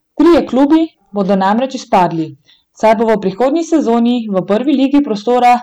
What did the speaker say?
Trije klubi bodo namreč izpadli, saj bo v prihodnji sezoni v prvi ligi prostora